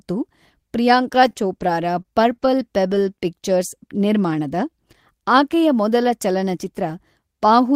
ಮತ್ತು ಪ್ರಿಯಾಂಕಾ ಚೋಪ್ರಾರ purple pebble pictures ನಿರ್ಮಾಣದ ಆಕೆಯ ಮೊದಲ ಚಲನಚಿತ್ರ ʼಪಾಹುನಾ'